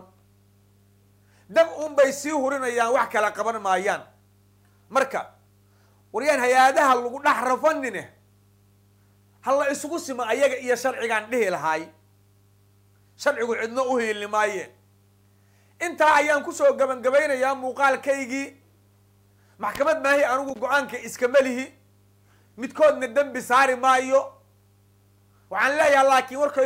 dam unbay sii hurinayaan wax kala qaban maayaan marka waryaan hay-aadaha lagu dhex rafanine ha la isugu simo ayaga iyo sharcigaan dhihi lahaay sharcigu cidno u hiilni maayeen intaa ayaan kusoo gabangabaynayaa muuqaalkaygii maxkamad maahi anigu go-aanka iska lihi midkoodna dembi saari maayo waxaan leeyahay laakiin warkaygu